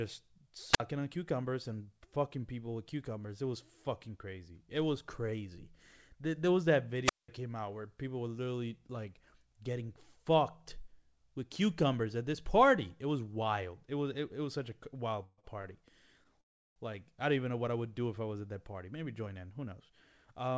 just sucking on cucumbers and fucking people with cucumbers. It was fucking crazy. It was crazy. there was that video that came out where people were literally like getting fucked with cucumbers at this party. It was wild. It was it, it was such a wild party. Like I don't even know what I would do if I was at that party. Maybe join in. Who knows? Um,